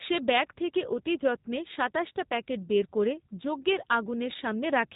সে bag থেকে অতি যত্নে সাতাশটা প্যাকেট বের করে যজ্ঞের আগুনের সামনে রাখে।